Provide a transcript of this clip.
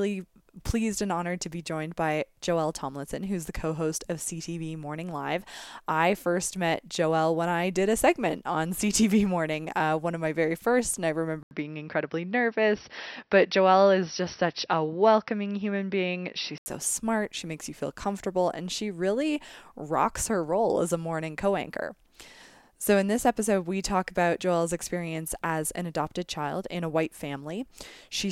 really pleased and honored to be joined by Joelle Tomlinson, who's the co host of CTV Morning Live. I first met Joelle when I did a segment on CTV Morning, uh, one of my very first, and I remember being incredibly nervous. But Joelle is just such a welcoming human being. She's so smart, she makes you feel comfortable, and she really rocks her role as a morning co anchor. So, in this episode, we talk about Joelle's experience as an adopted child in a white family. She